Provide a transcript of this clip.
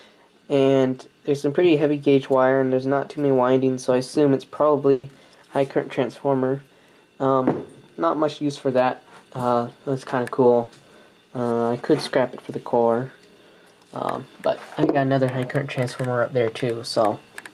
And there's some pretty heavy gauge wire, and there's not too many windings, so I assume it's probably high current transformer. Um, not much use for that. Uh, that's kind of cool. Uh, I could scrap it for the core. Um, but I got another high current transformer up there too, so